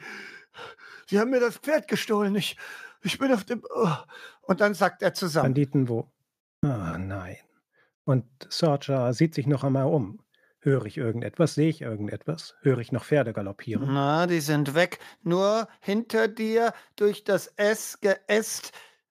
Sie haben mir das Pferd gestohlen. Ich, ich bin auf dem. Oh. Und dann sagt er zusammen. Banditen wo? Ah, nein. Und Sorja sieht sich noch einmal um. Höre ich irgendetwas? Sehe ich irgendetwas? Höre ich noch Pferde galoppieren? Na, die sind weg. Nur hinter dir, durch das S geäst,